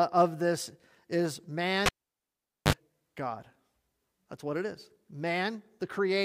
of this is man God. That's what it is. Man, the created,